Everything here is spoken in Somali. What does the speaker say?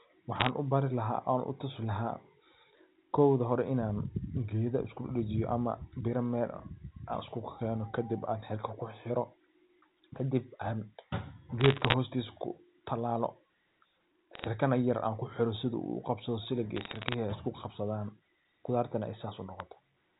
Waxan u bari laxa on u tusi laxa, kowda hore inan gedaa iskudajiyo ama mira mel an iskukukeno, kadib an xirka kuxirxiro, kadob an gedka hostisa kutalalo, xirka yar na an kuxiro sidu u gabsadho siligi iyo xirgihi ay iskugagabsadhan, qudarti nah ay sas nogoto.